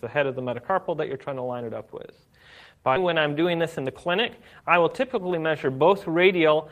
the head of the metacarpal that you're trying to line it up with. By when I'm doing this in the clinic, I will typically measure both radial